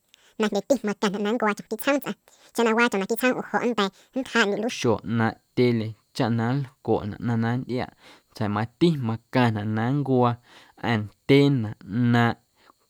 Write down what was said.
najndyeeti macaⁿnaꞌ na nncwaa chom quiiꞌ tsjoom tsꞌaⁿ chaⁿ na waa chom naquiiꞌ tsjoom ꞌu joꞌ nnda̱a̱ nncjaaꞌndyuꞌ luxjo ꞌnaaⁿꞌ tele chaꞌ na nlcoꞌnaꞌ ꞌnaⁿ na nntꞌiaꞌ sa̱a̱ mati macaⁿnaꞌ na nncwaa antena ꞌnaaⁿꞌ